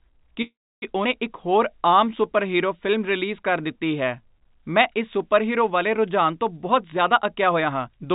ਕੀ ਉਨ੍ਹਾਂ ਨੇ ਇੱਕ ਹੋਰ ਆਮ ਸੁਪਰਹੀਰੋ ਫ਼ਿਲਮ ਰਿਲੀਜ਼ ਕਰ ਦਿੱਤੀ ਹੈ ਮੈਂ ਇਸ ਸੁਪਰਹੀਰੋ ਵਾਲੇ ਰੁਝਾਨ ਤੋਂ ਬਹੁਤ ਜ਼ਿਆਦਾ ਅੱਕੀਆ ਹੋਇਆ ਹਾਂ